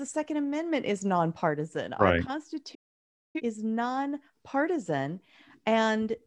the Second Amendment is nonpartisan. Right. Our Constitution is nonpartisan, and